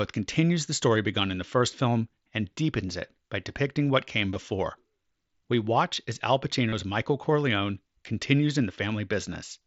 both continues the story begun in the first film and deepens it by depicting what came before. We watch as Al Pacino's Michael Corleone continues in the family business,